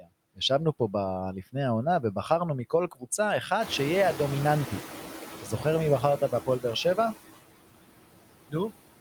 ישבנו פה ב- לפני העונה ובחרנו מכל קבוצה אחד שיהיה הדומיננטי. אתה זוכר מי בחרת בהפועל באר שבע? נו.